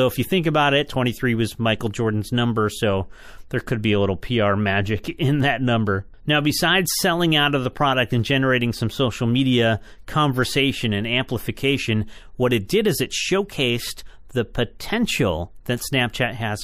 if you think about it, 23 was Michael Jordan's number, so there could be a little PR magic in that number. Now, besides selling out of the product and generating some social media conversation and amplification, what it did is it showcased the potential that Snapchat has